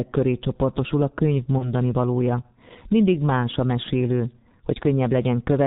köré csoportosul a könyv mondani valója. Mindig más a mesélő, hogy könnyebb legyen